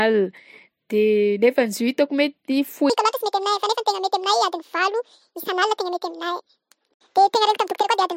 de nefany izy io hitako mety fohika loatra sy mety aminahy, fa nefa tegna mety aminahy adiny valo isan'alina tegna mety aminahy. De tegna regniko tamin'ny dokotera koa de adiny